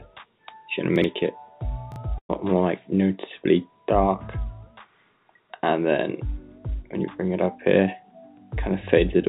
it's going to make it a lot more like noticeably dark and then when you bring it up here kind of fades it all